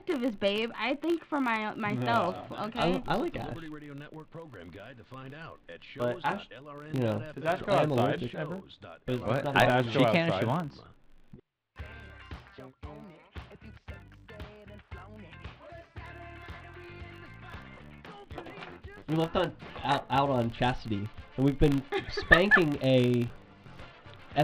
collectivist, babe. I think for my myself. No. Okay. I, I like Ash. But Ash, you know, does Ash go outside ever? What? I, Ash she can if she wants. We left on out, out on chastity, and we've been spanking a